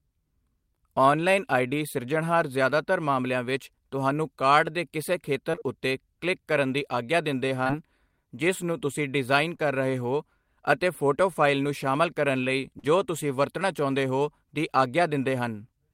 Online I. D . ਸਿਰਜਣਹਾਰ ਜ਼ਿਆਦਾਤਰ ਮਾਮਲਿਆਂ ਵਿੱਚ, ਤੁਹਾਨੂੰ ਕਾਰਡ ਦੇ ਕਿਸੇ ਖੇਤਰ ਉੱਤੇ ਕਲਿੱਕ ਕਰਨ ਦੀ ਆਗਿਆ ਦਿੰਦੇ ਹਨ ਜਿਸ ਨੂੰ ਤੁਸੀਂ ਡਿਜ਼ਾਈਨ ਕਰ ਰਹੇ ਹੋ ਅਤੇ ਫੋਟੋ ਫਾਇਲ ਨੂੰ ਸ਼ਾਮਲ ਕਰਨ ਲਈ ਜੋ ਤੁਸੀਂ ਵਰਤਣਾ ਚਾਹੁੰਦੇ ਹੋ ਦੀ ਆਗਿਆ ਦਿੰਦੇ ਹਨ।